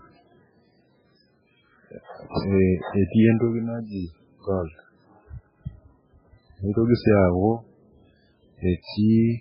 ,etii entoki naji gold neitoki sii atii entoki naji